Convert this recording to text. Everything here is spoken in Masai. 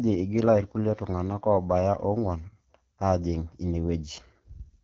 igila ilrkulie tung'anak oobaya oong'uan aajing' inewueji